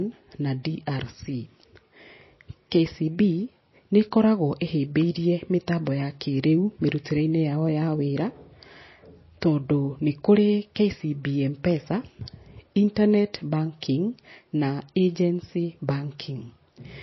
na DRC.KCB nĩ ĩkoragwo ĩhĩbĩirie mibango ya kĩrĩu mĩrutĩrĩinĩ yao ya wĩra tondũ nĩ kũrĩ KCB Mpesa, internet Banking na Agency Banking.